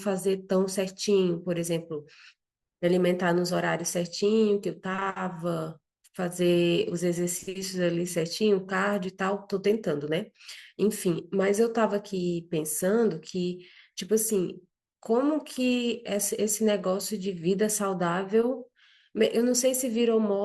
fazer tão certinho, por exemplo me alimentar nos horários certinho que eu tava, fazer os exercícios ali certinho, cardio e tal, tô tentando, né? Enfim, mas eu tava aqui pensando que, tipo assim, como que esse esse negócio de vida saudável, me- eu não sei se virou